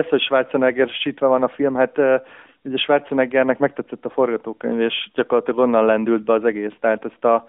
hogy Schwarzenegger sítve van a film, hát ugye Schwarzeneggernek megtetszett a forgatókönyv, és gyakorlatilag onnan lendült be az egész. Tehát ezt a,